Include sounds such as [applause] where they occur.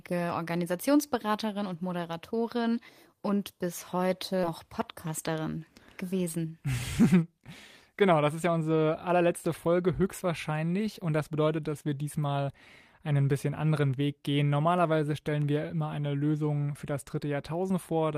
Organisationsberaterin und Moderatorin und bis heute noch Podcasterin gewesen. [laughs] genau, das ist ja unsere allerletzte Folge höchstwahrscheinlich und das bedeutet, dass wir diesmal einen bisschen anderen Weg gehen. Normalerweise stellen wir immer eine Lösung für das dritte Jahrtausend vor.